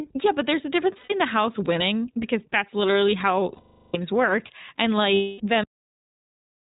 Yeah, but there's a difference between the house winning because that's literally how games work and like them